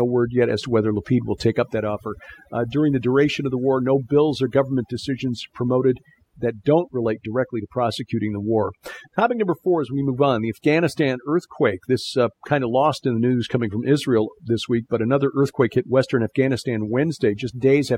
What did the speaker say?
word yet as to whether Lapid will take up that offer. Uh, during the duration of the war, no bills or government decisions promoted that don't relate directly to prosecuting the war. Topic number four as we move on the Afghanistan earthquake. This uh, kind of lost in the news coming from Israel this week, but another earthquake hit western Afghanistan Wednesday, just days